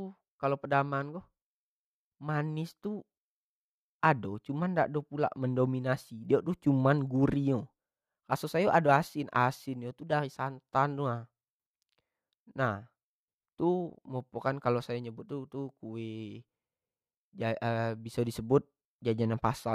kalo pedamaran ko manis tu ado cuma ndak ado pulak menominasi iok lucu cuma gurih nyo, raso sayo ado asin, asin itu dari santan nyo tu ha nah tu merupokan kalo sayo nyebutkan tu tu kue biso di sebut jajanan pasar